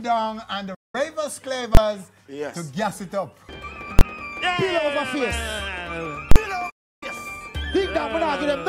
Dong and the Ravers Clavers yes. to gas it up. Yeah. Pillow over face all face. Think that, but not give them